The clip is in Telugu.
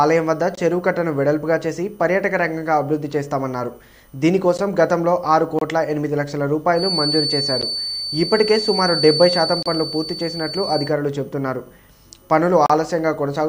ఆలయం వద్ద చెరువు కట్టను వెడల్పుగా చేసి పర్యాటక రంగంగా అభివృద్ధి చేస్తామన్నారు దీనికోసం గతంలో ఆరు కోట్ల ఎనిమిది లక్షల రూపాయలు మంజూరు చేశారు ఇప్పటికే సుమారు డెబ్బై శాతం పనులు పూర్తి చేసినట్లు అధికారులు చెబుతున్నారు పనులు ఆలస్యంగా